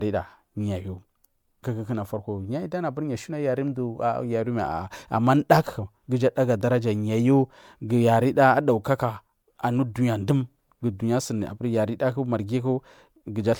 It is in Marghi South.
damja yu kuma da shuna yari mdu mai ama unda ku ifu yu ayu ku ifu ahur daukaka anu duniya dum ku duniya asuni aɓuri yarida ku marghi aga